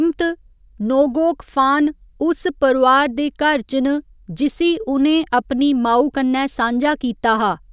त्रीमत, Ngoc Phan, उस परोआर दे घर च न जिसी उ'नें अपनी मा'ऊ कन्नै सांझा कीता हा।